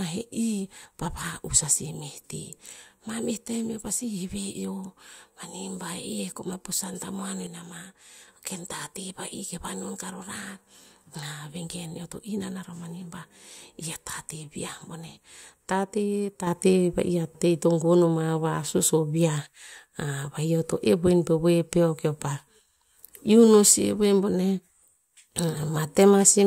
eh i pa va'us a sih meh ti. Ma meh tem eo pasi heve eyo, mani ba, "eh koma pusan tamuan in ama ken tateh va'i ke vanun karo rar?" vengen eo to inan aro mani ba, i a tateh viah boneh. Tateh- tateh va'i, tateh i to gon o ma, o vasus o vi'ah. va'i eo to oep in pe we peo keo pa iuh no sih eh we peo boneh. ma tem a sih